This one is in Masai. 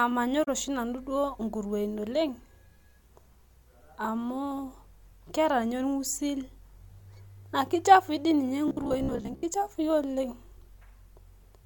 manyor oshi duoo nanu inkuruen oleng amu kichafui oleng, eji